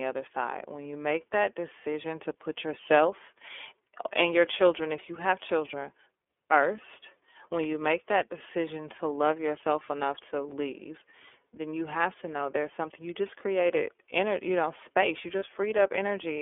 other side. When you make that decision to put yourself and your children, if you have children, first, when you make that decision to love yourself enough to leave, then you have to know there's something you just created inner you know space you just freed up energy